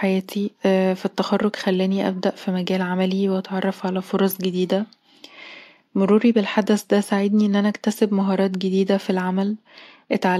حياتي فالتخرج خلاني أبدأ في مجال عملي وأتعرف على فرص جديدة.مروري بالحدث ده ساعدني ان انا أكتسب مهارات جديدة في العمل.